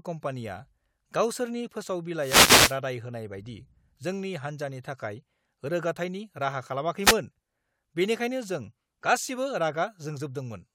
कम्पानिया गावसोरनि फोसाव-बिलाइआव रादाइ होनाय बायदि जोंनि हान्जानि थाखाय रोगाथायनि राहा खालामाखैमोन, बेनिखायनो जों गासिबो रागा जोंजोबदोंमोन!